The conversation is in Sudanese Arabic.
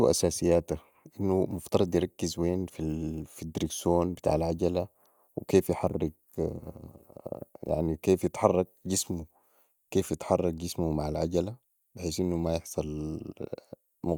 اساسياتا انو يركز وين في الدركسون بتاع العجله وكيف يحرك يعني كيف يتحرك يحرك جسمو مع العجله بحيث انو ما تحصل